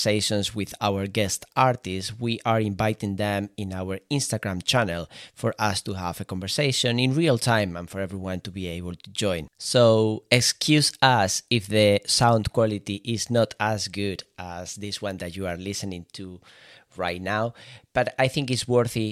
conversations with our guest artists, we are inviting them in our Instagram channel for us to have a conversation in real time and for everyone to be able to join. So, excuse us if the sound quality is not as good as this one that you are listening to right now, but I think it's worthy.